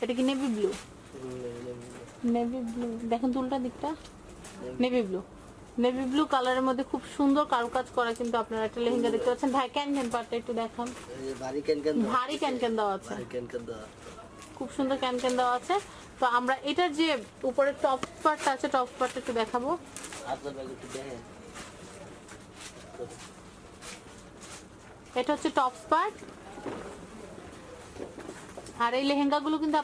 এটা কি navy blue navy blue দেখেন দুলটা দিকটা নেভি ব্লু নেভি ব্লু কালারের মধ্যে খুব সুন্দর কারুকাজ করা কিন্তু আপনারা একটা লেহেঙ্গা দেখতে পাচ্ছেন ভাই ক্যান ক্যান পার্টটা একটু দেখান ভারী ক্যান ক্যান দেওয়া আছে খুব সুন্দর ক্যান ক্যান দেওয়া আছে তো আমরা এটার যে উপরে টপ পার্টটা আছে টপ পার্টটা একটু দেখাবো এটা হচ্ছে টপ পার্ট আর এই লেহেঙ্গাগুলো কিন্তু